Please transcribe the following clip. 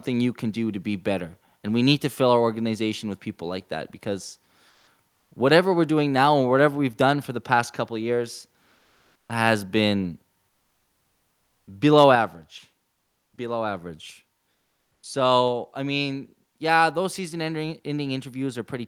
something you can do to be better. And we need to fill our organization with people like that because whatever we're doing now and whatever we've done for the past couple years has been below average. Below average. So, I mean, yeah, those season ending, ending interviews are pretty